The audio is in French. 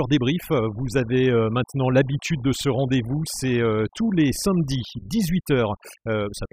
débrief. Euh, vous avez euh, maintenant l'habitude de ce rendez-vous, c'est tous les samedis 18h. ça